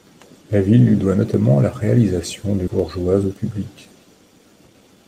La ville lui doit notamment la réalisation de bourgeoises ou publiques.